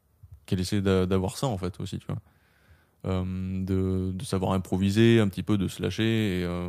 essaie d'avoir ça, en fait, aussi, tu vois. Euh, de, savoir improviser un petit peu, de se lâcher, et, euh,